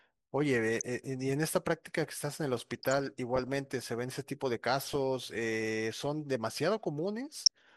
Oye, ve, eh, eh, y en esta práctica que estás en el hospital, igualmente se ven ese tipo de casos, eh, ¿son demasiado comunes